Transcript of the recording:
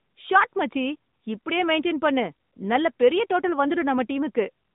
Shot, மச்சி! இப்படியே maintain பண்ணு. நல்ல பெரிய டோட்டல் வந்துடும் நம்ம டீமுக்கு.